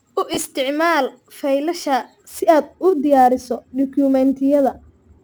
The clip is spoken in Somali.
U isticmaal faylasha si aad u diyaariso dukumiintiyada.